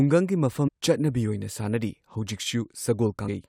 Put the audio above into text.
ꯈꯨꯡꯒꯪꯒꯤ ꯃꯐꯝꯁꯤꯡꯗ ꯆꯠꯅꯕꯤ ꯑꯣꯏꯅ ꯁꯥꯟꯅꯔꯤ ꯍꯧꯖꯤꯛꯁꯨ ꯁꯒꯣꯜ ꯀꯥꯡꯖꯩ꯫